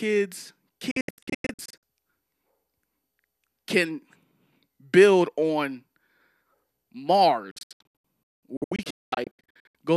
kids, kids, kids can build on Mars, where we can like go